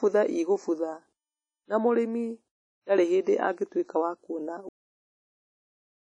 i gũbutha, na mũrĩmi ndarĩ hindĩ angĩtuĩka wa kuona